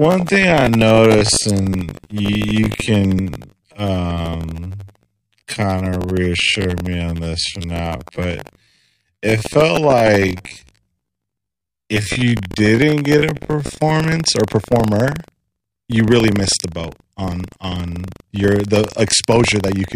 one thing I noticed, and you, you can um, kind of reassure me on this or not, but it felt like if you didn't get a performance or performer, you really missed the boat on on your the exposure that you could